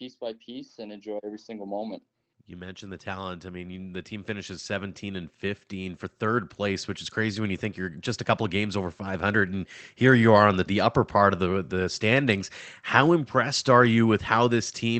piece by piece and enjoy every single moment. You mentioned the talent. I mean, you, the team finishes 17 and 15 for third place, which is crazy when you think you're just a couple of games over 500, and here you are on the, the upper part of the the standings. How impressed are you with how this team